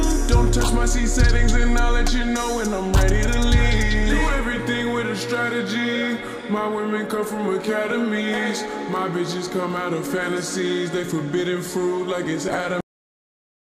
Don't touch my C settings and I'll let you know when I'm ready to leave. Do everything with a strategy. My women come from academies. My bitches come out of fantasies. They forbidden fruit like it's Adam